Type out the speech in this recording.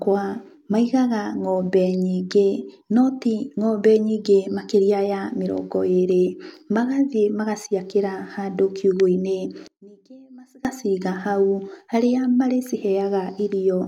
maigaga ng'ombe nyingĩ no ti ng'ombe nyingĩ makĩria ya mĩrongo ĩrĩ, magathiĩ magaciakĩra handũ kiugo - inĩ, ningĩ magaciga hau, harĩa marĩcihega irio,